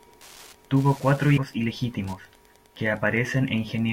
Tuvo cuatro hijos ilegítimos que aparecen en